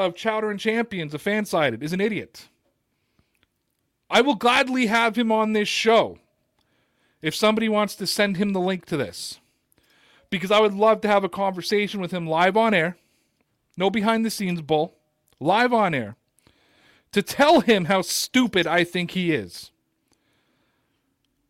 of Chowder and Champions, a Fansided, is an idiot. I will gladly have him on this show if somebody wants to send him the link to this, because I would love to have a conversation with him live on air, no behind the scenes bull, live on air, to tell him how stupid I think he is.